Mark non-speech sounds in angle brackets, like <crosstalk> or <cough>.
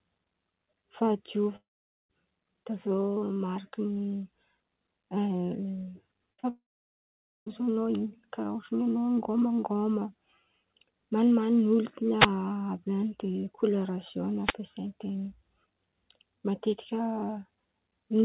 fahadiovan̈a de avy eo mariky ny <hesitation> mahazo an̈ao in̈y karàha ôhatra an̈ao ngômangôma, man̈iman̈iny olo laha àby an̈y de kolera zôny ampiasan̈a ten̈a, matetika